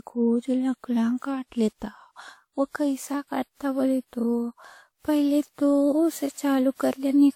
وہ جو لکڑاں کٹ لیتا۔ وہ کیسا کٹّا بولے تو، پہلے تو اسے چالو کر لینے